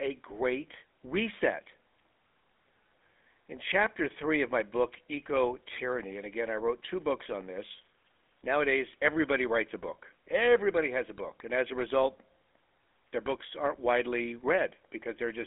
a great reset. In chapter three of my book, Eco Tyranny, and again, I wrote two books on this. Nowadays, everybody writes a book, everybody has a book. And as a result, their books aren't widely read because they're just,